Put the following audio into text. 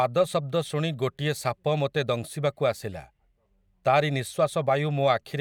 ପାଦ ଶବ୍ଦ ଶୁଣି ଗୋଟିଏ ସାପ ମୋତେ ଦଂଶିବାକୁ ଆସିଲା, ତା'ରି ନିଶ୍ୱାସବାୟୁ ମୋ ଆଖିରେ